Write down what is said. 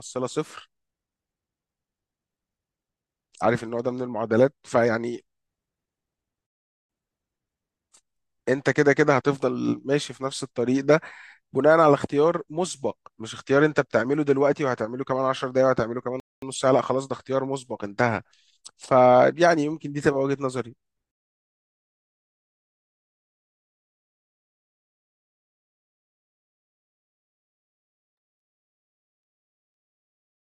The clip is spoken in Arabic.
صفر عارف النوع ده من المعادلات فيعني انت كده كده هتفضل ماشي في نفس الطريق ده بناء على اختيار مسبق مش اختيار انت بتعمله دلوقتي وهتعمله كمان 10 دقايق وهتعمله كمان نص ساعة لا خلاص ده اختيار مسبق انتهى فيعني يمكن دي تبقى وجهة نظري